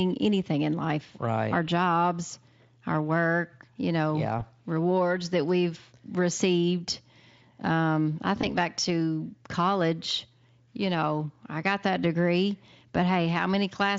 anything in life. Right. Our jobs, our work, you know, yeah. rewards that we've received. Um, I think back to college, you know, I got that degree, but hey, how many